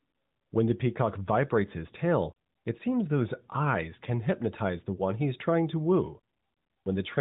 When the peacock vibrates his tail, it seems those eyes can hypnotize the one he's trying to woo. When the train